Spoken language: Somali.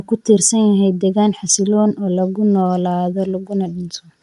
ku tiirsan yahay deegaan xasiloon oo lagu noolaado laguna dhinto.